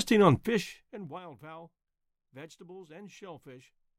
on fish and wildfowl, vegetables and shellfish,